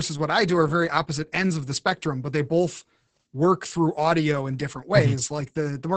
versus what I do are very opposite ends of the spectrum, but they both work through audio in different mm-hmm. ways. Mm-hmm. Like the the more